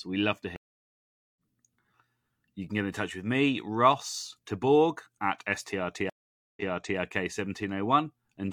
We love to hear You can get in touch with me, Ross Taborg, at STRTRK1701, and